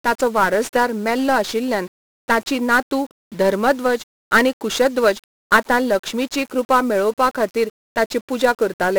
ताचो वारसदार मेल्लो आशिल्ल्यान ताचीं नातू धर्मध्वज आनी कुशध्वज आतां लक्ष्मीची कृपा मेळोवपा खातीर ताची पुजा करताले.